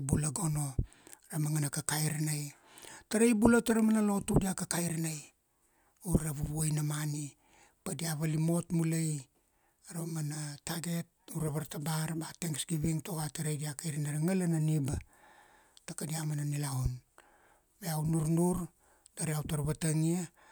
bula gono, ra mangana kakairanai. Tarai bula tara mana lotu dia kakai ra nai, ure ra vuvuai na mani. Padia valimot mulai, ra mana target, ure ra vartabar ba thanks giving tago a tarai dia kairene ra ngalana na niba ta kadia mana nilaun. Iau nurnur, dar iau tar vatangia,